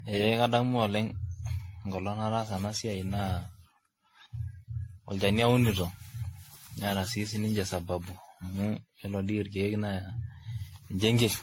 ee kadamu oleng onkolong nataasa enasiai naa olchani aunuto, amu iyiolo dii ikeek naa